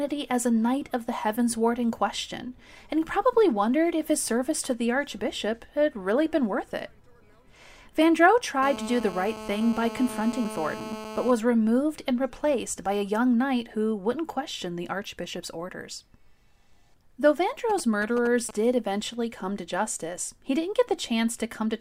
identity as a knight of the heavens ward in question, and he probably wondered if his service to the archbishop had really been worth it. Vaindreau tried to do the right thing by confronting Thordan, but was removed and replaced by a young knight who wouldn't question the archbishop's orders. Though Vaindreau's murderers did eventually come to justice, he didn't get the chance to come to